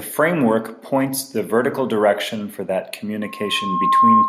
Framework points the vertical direction for that communication between